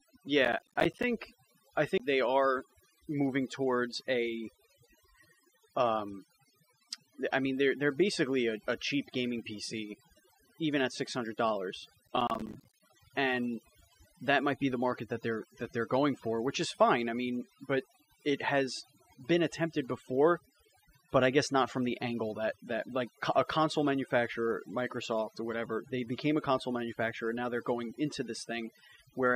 Yeah, I think I think they are moving towards a um I mean they're they're basically a, a cheap gaming PC even at $600. Um and that might be the market that they're that they're going for, which is fine. I mean, but it has been attempted before, but I guess not from the angle that that like a console manufacturer, Microsoft or whatever, they became a console manufacturer and now they're going into this thing. Whereas